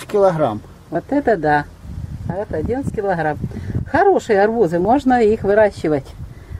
килограмм. Вот это да. это а 11 килограмм. Хорошие арбузы, можно их выращивать.